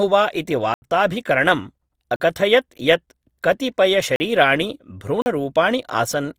इति वार्ताऽभिकरणम् अकथयत् यत् कतिपयशरीराणि भ्रूणरूपाणि आसन्